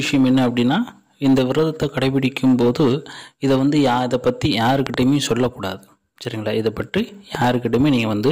விஷயம் என்ன அப்படின்னா இந்த விரதத்தை கடைபிடிக்கும் போது இதை வந்து யா இதை பற்றி யாருக்கிட்டையுமே சொல்லக்கூடாது சரிங்களா இதை பற்றி யாருக்கிட்டையுமே நீங்கள் வந்து